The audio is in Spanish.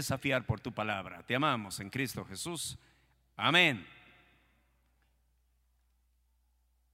desafiar por tu palabra. Te amamos en Cristo Jesús. Amén.